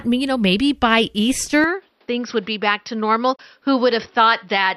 you know, maybe by Easter things would be back to normal. Who would have thought that?